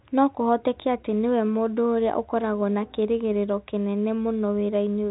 No kũhoteke atĩ nĩwe mũndũ ũrĩa ũkoragwo na kĩĩrĩgĩrĩro kĩnene mũno wĩra-inĩ